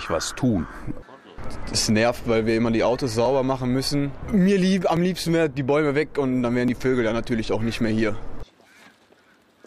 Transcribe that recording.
ich, was tun. Das nervt, weil wir immer die Autos sauber machen müssen. Mir lieb, am liebsten wären die Bäume weg und dann wären die Vögel ja natürlich auch nicht mehr hier.